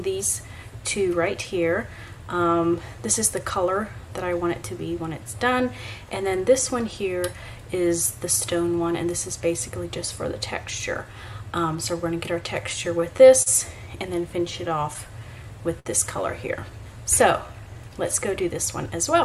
these two right here. Um, this is the color that I want it to be when it's done. And then this one here is the stone one, and this is basically just for the texture. Um, so we're going to get our texture with this and then finish it off with this color here. So let's go do this one as well.